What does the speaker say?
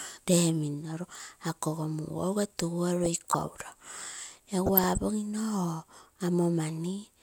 lee minnogo akogo mugouee tuguoru ikou uroo. Egu apuroo oo amo mani